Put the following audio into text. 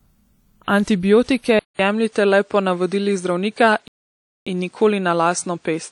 Antibiotike jemljite le po navodilih zdravnika in nikoli na lastno pest.